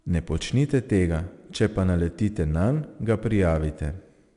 Ne počnite tega, če pa naletite nanj, ga prijavite.